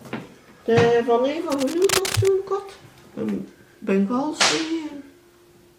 De, van Eva, van hoe noemt dat zo'n kat? Een Bengaalse